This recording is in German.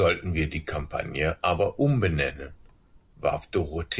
sollten wir die Kampagne aber umbenennen, warf Dorothea